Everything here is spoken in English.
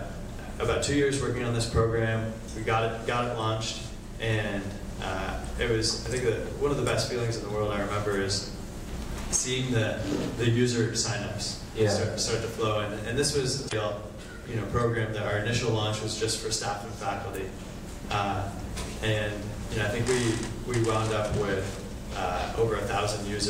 about two years working on this program, we got it got it launched and uh, it was I think that one of the best feelings in the world I remember is seeing the the user signups yeah. start, start to flow and, and this was a scale you know program that our initial launch was just for staff and faculty uh, and you know I think we we wound up with uh, over a thousand